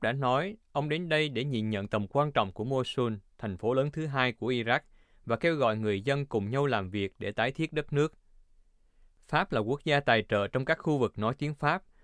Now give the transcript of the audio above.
đã nói ông đến đây để nhìn nhận tầm quan trọng của Mosul, thành phố lớn thứ hai của Iraq, và kêu gọi người dân cùng nhau làm việc để tái thiết đất nước. Pháp là quốc gia tài trợ trong các khu vực nói tiếng Pháp